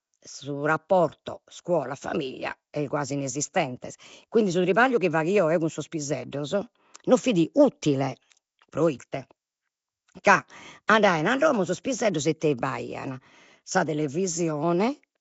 su rapporto scuola famiglia est guasi inesistente, quindi su trapagliu chi faghio eo cun sos piseddos non fit utile proite, ca andaian a domo sos piseddos, e ite b'aian, sa televisione,